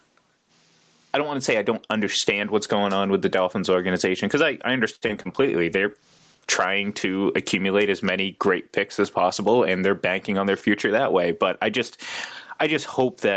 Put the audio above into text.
I don't want to say I don't understand what's going on with the Dolphins organization because I, I understand completely. They're trying to accumulate as many great picks as possible and they're banking on their future that way. But I just I just hope that